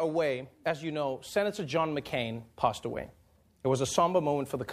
away, as you know, Senator John McCain passed away. It was a somber moment for the